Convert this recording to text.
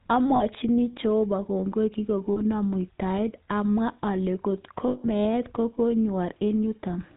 ...Omwochini jeobo kongoi kikonon muitaet, amwa ole kot ko meet konyorwan eng yuton.